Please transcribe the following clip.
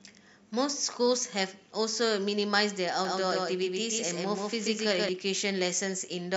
most schools have also minimised their outdoor activities and moved physical education lessons indoor